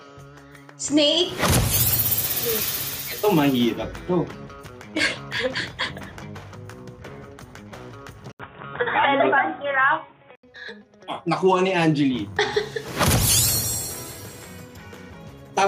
Snake! Ito mahirap to. Ano Elephant giraffe. Ah, nakuha ni Angeli.